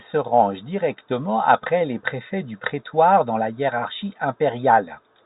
se range directement après les préfets du prétoire dans la hiérarchie impériale.